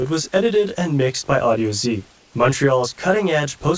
was edited and mixed by Audio Z, Montreal's cutting edge post